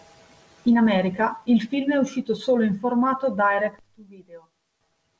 In America il film è uscito solo in formato direct-to-video.